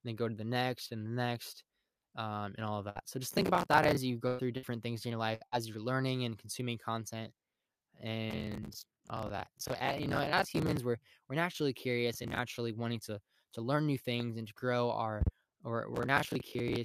and then go to the next and the next um, and all of that. So just think about that as you go through different things in your life, as you're learning and consuming content and all of that. So eh, you know, and as humans, we're we're naturally curious and naturally wanting to to learn new things and to grow our or we're naturally curious